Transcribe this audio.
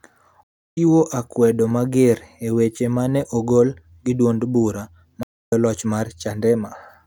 ochiwo akwedo mager weche ma ne ogol gi duond bura ma loch mar Chadema .